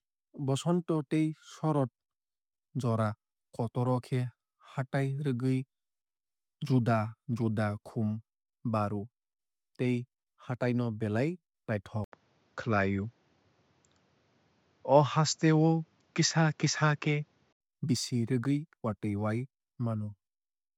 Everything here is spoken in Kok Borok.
Bosonta tei shorod jora kotor o khe hatai rwgui juda juda khum bar o tei hatai no belai naithok khlai o. O haste o kisa kisa khe bisi rwgui watui wai mano.